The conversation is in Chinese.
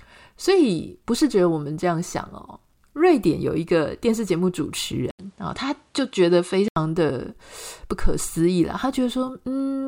所以不是觉得我们这样想哦，瑞典有一个电视节目主持人啊，他就觉得非常的不可思议了。他觉得说，嗯，